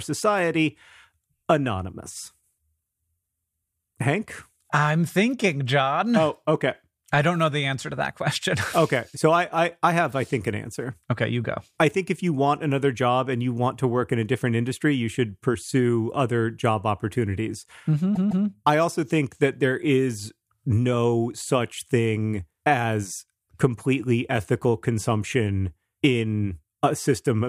society? Anonymous. Hank? I'm thinking, John. Oh, okay. I don't know the answer to that question. okay. So I, I, I have, I think, an answer. Okay, you go. I think if you want another job and you want to work in a different industry, you should pursue other job opportunities. Mm-hmm. I also think that there is no such thing as completely ethical consumption in a system